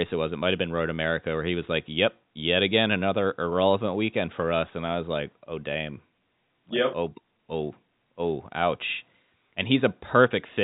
it was. It might have been Road America where he was like, "Yep, yet again another irrelevant weekend for us." And I was like, "Oh damn." Yep. Like, oh, oh, oh, ouch. And he's a perfect fit